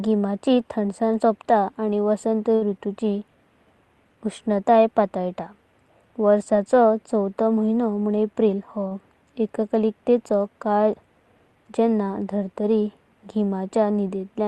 गीमाची थंदासना सोपता। आनी वसंत ऋतूची उष्णतया पातळता। वर्षाचो चौथो म्हायणो म्हणून एप्रिल हो ऐकायिकतेचो काळ, जेंव्हा धरतरी गीमाच्या निदांतल्याना